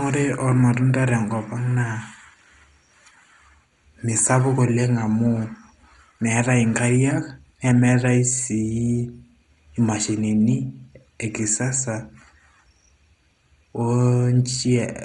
eunore ormatunda tenkop ang naa misapuk oleng amu meetay inkariak nemeetay sii imashinini e kisasa oo